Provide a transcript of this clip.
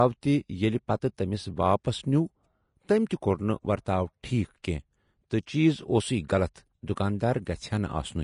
تہِ ییٚلہِ پَتہٕ تٔمِس واپَس نیوٗ تٔمۍ تہِ کوٚر نہٕ ورتاو ٹھیٖک کینٛہہ تہٕ چیٖز اوسُے غلط دُکاندار گژھِ ہَا نہٕ آسنُے۔